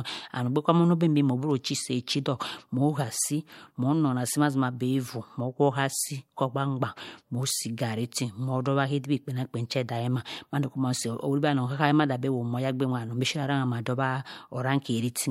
and ogbeamoh membi mho biro biro chi ddohk mho ha si mho bongha asi mazima bhe vuh mho kho ha si moh kho zini ogban gban mho ha igarri tin mho dowa kha ediwi kpenamkpen khe dabi mhan mandho ama si ohuribo anong kha kha wi madha ashe woh moh yagbin wah sishi arang amha dowah arankeri tin